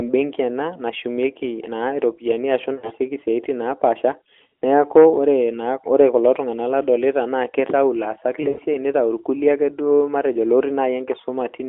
embenki naa kadolita kulo tunganak lootii ine wueji ajo ilaasak lesiai tenewueji nitayu irkulie ilootii ake siiniche enkisuma tine